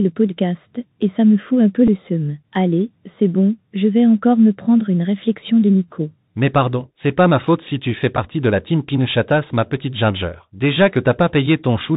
le podcast, et ça me fout un peu le seum. Allez, c'est bon, je vais encore me prendre une réflexion de Nico. Mais pardon, c'est pas ma faute si tu fais partie de la team Pinchatas ma petite ginger. Déjà que t'as pas payé ton shoot